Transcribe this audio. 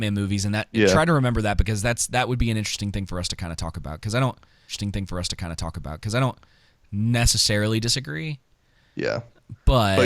movies, and that yeah. try to remember that because that's that would be an interesting thing for us to kind of talk about because I don't necessarily disagree. Yeah. But, but